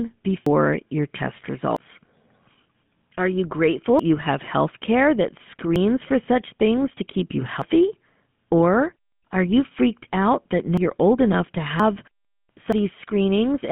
before your test results. Are you grateful you have health care that screens for such things to keep you healthy? Or are you freaked out that now you're old enough to have some these screenings